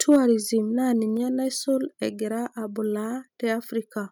tourism naa ninye naisul egiraa abulaaa te Africa.